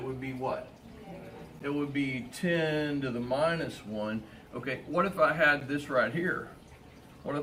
would be what? It would be 10 to the minus 1. Okay, what if I had this right here? What if